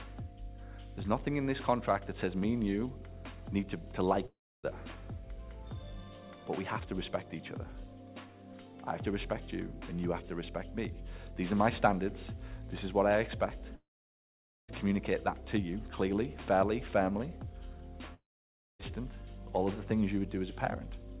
There's nothing in this contract that says me and you need to, to like other. But we have to respect each other. I have to respect you, and you have to respect me. These are my standards. This is what I expect. communicate that to you clearly, fairly, firmly, consistent, all of the things you would do as a parent